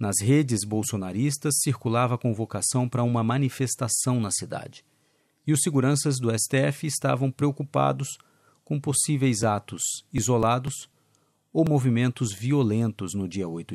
Nas redes bolsonaristas circulava a convocação para uma manifestação na cidade, e os seguranças do STF estavam preocupados com possíveis atos isolados ou movimentos violentos no dia 8